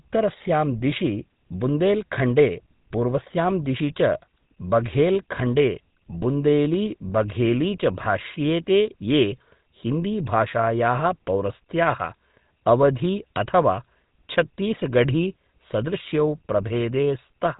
उत्तरस्यां दिशि बुन्देलखण्डे, पूर्वस्यां दिशि च बघेलखण्डे, बुन्देली, बघेली च भाष्येते ये हिन्दीभाषायाः पौरस्त्याः, अवधी अथवा छत्तीसगढी सदृश्यौ प्रभेदे स्तः।